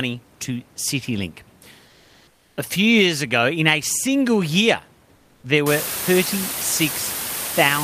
money to CityLink. A few years ago, in a single year, there were 36,000